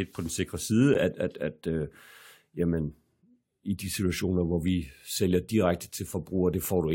helt på den sikre side, at, at, at øh, jamen, i de situationer, hvor vi sælger direkte til forbrugere, det får du